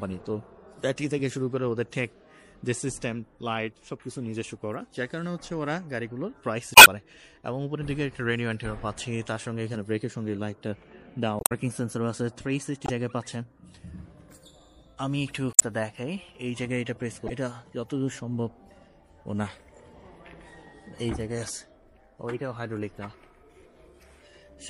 company তো battery থেকে শুরু করে ওদের ঠেক যে সিস্টেম লাইট সব কিছু নিজস্ব করা যার কারণে হচ্ছে ওরা গাড়িগুলোর প্রাইস পারে এবং উপরের দিকে একটা রেনিউ অ্যান্টেনা পাচ্ছি তার সঙ্গে এখানে ব্রেকের সঙ্গে লাইটটা দেওয়া পার্কিং সেন্সারও আছে থ্রি সিক্সটি জায়গায় পাচ্ছেন আমি একটু দেখাই এই জায়গায় এটা প্রেস এটা যতদূর সম্ভব ও না এই জায়গায় আছে ওইটাও হাইড্রোলিক না